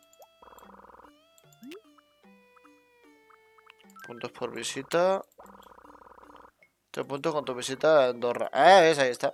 Puntos por visita. Te puntos con tu visita a Andorra. Ah, es, ahí está.